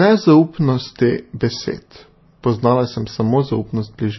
zaupnosti besed, poznala sem samo zaupnost